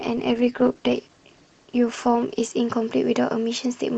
and every group that you form is incomplete without A mission statement